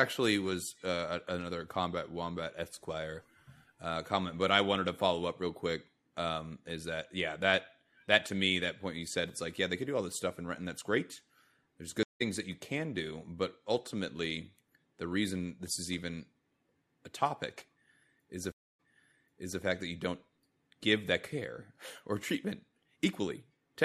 actually was uh, another Combat Wombat Esquire uh, comment, but I wanted to follow up real quick. Um, is that yeah that that to me that point you said it's like yeah they could do all this stuff in Renton that's great. There's good things that you can do, but ultimately the reason this is even a topic is the fact that you don't give that care or treatment equally to